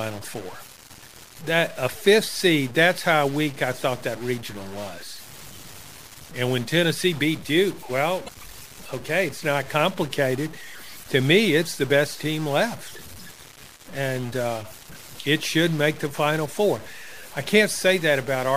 Final Four. That a fifth seed. That's how weak I thought that regional was. And when Tennessee beat Duke, well, okay, it's not complicated. To me, it's the best team left, and uh, it should make the Final Four. I can't say that about